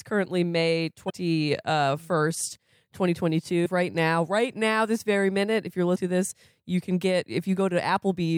currently May twenty first. 2022 of right now right now this very minute if you're to this you can get if you go to applebee's